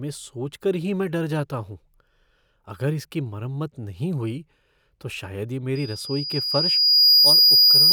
में सोच कर ही मैं डर जाता हूँ। अगर इसकी मरम्मत नहीं हुई तो शायद यह मेरी रसोई के फर्श और उपकरणों